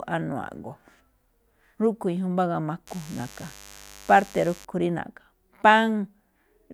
anu̱u̱ a̱ꞌgo̱. Rúꞌkhue̱n ñajuun mbá gamaku na̱ka̱, parte̱ rúꞌkhue̱n na̱ꞌkha̱ páán